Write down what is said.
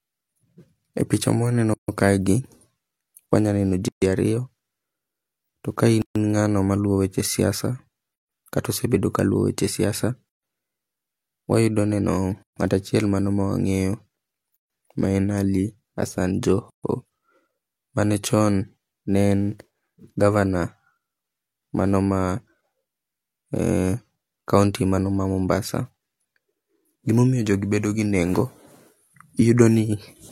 E picha mawaneno kaegi wanyaneno jii ariyo to kain ng'ano maluwo weche, kata osebedo kaluwo weche siasa, wayudo neno ng'at achiel mano mawang'eyo maen Ali Hassan Joho, mane chon ne en governor manoma county manoma Mombasa. Gimomiyo jodi bedo gi nengo, iyudoni